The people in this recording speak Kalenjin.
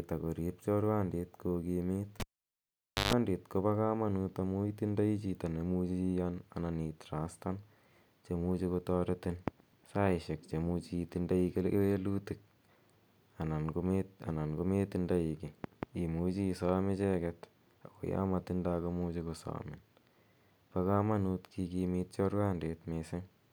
ak korip chorwandit ko kimit. Chorwandit ko pa kamanut amu itindai chito ne imuchi iyan anan itrustan che muchi kotaretin saishek che muchi itindai kewelutik anan ko metindai ki imuchi isam icheget ako ya matindai ko muchi kosamin. Pa kamanut kikimit chorwandit missing'.